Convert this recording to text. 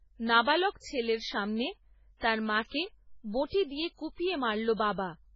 নাবালক ছেলের সামনে, তার মাকে বঁটি দিয়ে কূপিয়ে মারল বাবা